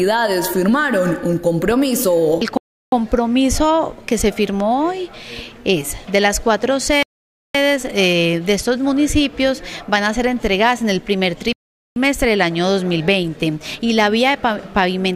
entidades firmaron un compromiso. El compromiso que se firmó hoy es de las cuatro sedes eh, de estos municipios van a ser entregadas en el primer trimestre del año 2020 y la vía de pavimentación